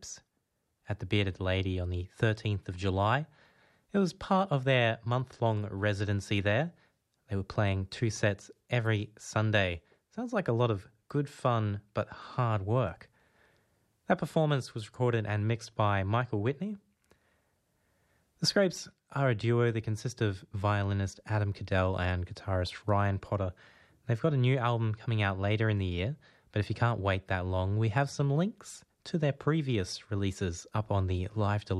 at the Bearded Lady on the 13th of July. It was part of their month long residency there. They were playing two sets every Sunday. Sounds like a lot of good fun but hard work. That performance was recorded and mixed by Michael Whitney. The Scrapes are a duo that consist of violinist Adam Cadell and guitarist Ryan Potter. They've got a new album coming out later in the year, but if you can't wait that long, we have some links to their previous releases up on the Live